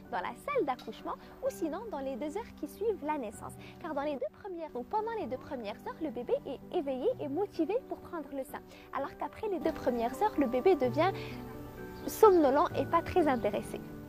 dans la salle d'accouchement ou sinon dans les deux heures qui suivent la naissance. Car dans les deux premières ou pendant les deux premières heures, le bébé est éveillé et motivé pour prendre le sein. Alors qu'après les deux premières heures, le bébé devient somnolent et pas très intéressé.